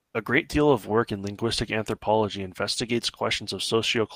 A great deal of work in linguistic anthropology investigates questions of sociocultural